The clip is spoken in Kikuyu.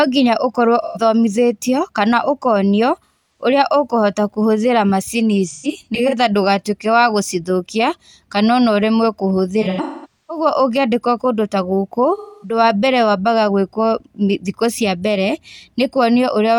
nonginya ũkorwo ũthomithĩtio, kana ũkonio, ũrĩa ũkũhota kũhũthĩra macini ici, nĩgetha ndũgatuĩke wa gũcithũkia, kana ona ũremwo kũhũthĩra, koguo ũngĩandĩkwo kũndũ ta gũkũ, wa mbere wambaga gwĩkwo thikũ cia mbere, nĩkuonio ũrĩa